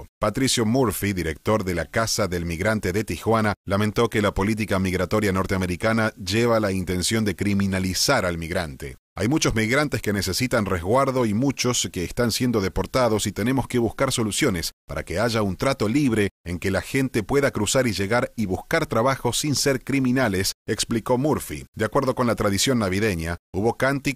Patricio Murphy, director de la Casa del Migrante de Tijuana, lamentó que la política migratoria norteamericana lleva la intención de criminalizar al migrante. Hay muchos migrantes que necesitan resguardo y muchos que están siendo deportados y tenemos que buscar soluciones para que haya un trato libre en que la gente pueda cruzar y llegar y buscar trabajo sin ser criminales, explicó Murphy. De acuerdo con la tradición navideña, hubo cánticos